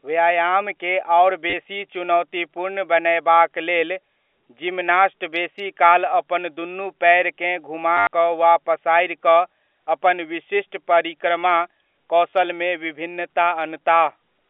व्यायामकेँ आओर बेसी चुनौतीपूर्ण बनयबाक लेल, जिमनास्ट बेसी काल अपन दूनु पैर केँ घुमा कऽ वा पसारि कऽ अपन विशिष्ट परिक्रमा कौशलमे विभिन्नता अनताह।